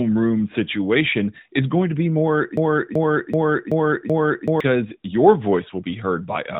room situation is going to be more because your voice will be heard by